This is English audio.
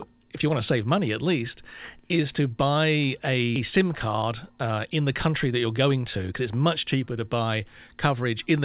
if you want to save money at least, is to buy a, a SIM card uh, in the country that you're going to, because it's much cheaper to buy coverage in the